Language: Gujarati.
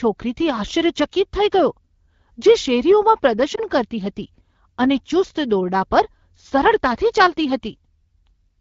છોકરીથી આશ્ચર્યચકિત થઈ ગયો જે શેરીઓમાં પ્રદર્શન કરતી હતી અને ચુસ્ત દોરડા પર સરળતાથી ચાલતી હતી.